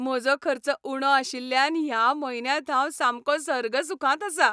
म्हजो खर्च उणो आशिल्ल्यान ह्या म्हयन्यांत हांव सामको सर्गसुखांत आसां.